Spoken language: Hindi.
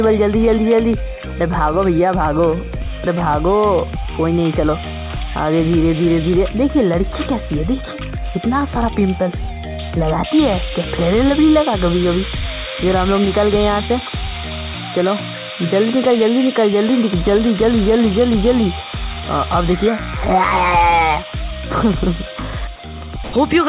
जल्दी जल्दी जल्दी अरे भागो भैया भागो अरे भागो कोई नहीं चलो आगे धीरे धीरे धीरे देखिए लड़की कैसी है देखिए इतना सारा पिंपल लगाती है क्या फेरे लगी लगा कभी कभी फिर हम लोग निकल गए यहाँ से चलो जल्दी निकल जल्दी निकल जल्दी निकल जल्दी जल्दी जल्दी जल्दी जल्दी अब देखिए होप यू